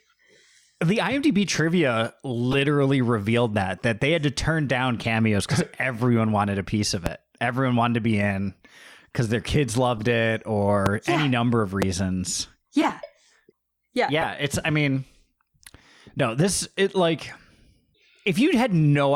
the IMDb trivia literally revealed that that they had to turn down cameos because everyone wanted a piece of it. Everyone wanted to be in because their kids loved it or yeah. any number of reasons. Yeah, yeah, yeah. It's I mean, no, this it like if you had no